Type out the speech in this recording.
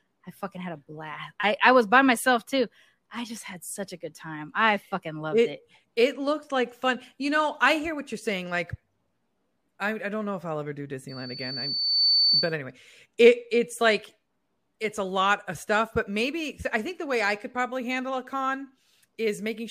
I fucking had a blast. I, I was by myself too. I just had such a good time. I fucking loved it. It, it looked like fun. You know, I hear what you're saying. Like, I, I don't know if I'll ever do Disneyland again. I'm, but anyway, it it's like it's a lot of stuff. But maybe I think the way I could probably handle a con is making